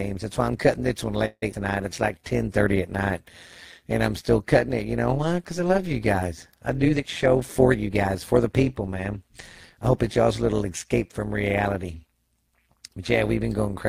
games. That's why I'm cutting this one late tonight. It's like 10:30 at night, and I'm still cutting it. You know why? Because I love you guys. I do this show for you guys, for the people, man. I hope it's y'all's little escape from reality. But yeah, we've been going